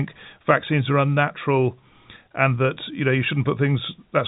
vaccines are unnatural, and that you know you shouldn't put things that